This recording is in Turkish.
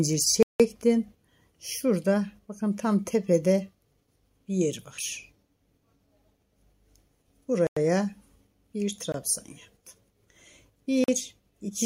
çektim şurada bakın tam tepede bir yer var buraya bir trabzan yaptım. Bir, iki